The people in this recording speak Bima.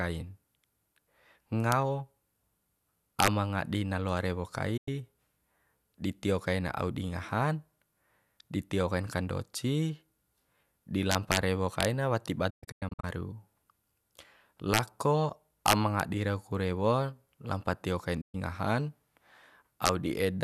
kain ngao ama ngadi na loa rewo kai di tio kaina au di ngahan di tio kain kandoci di lampa rewo kaina wati bade kaina maru lako ama ngadi rau ku rewon lampa tio kain ngahan au di edan